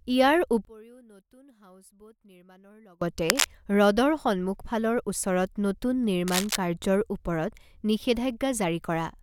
ইয়াৰ উপৰিও, নতুন houseboat নিৰ্মাণৰ লগতে হ্ৰদৰ সন্মুখফালৰ ওচৰত নতুন নিৰ্মাণ কাৰ্যৰ ওপৰত নিষেধাজ্ঞা জাৰি কৰা।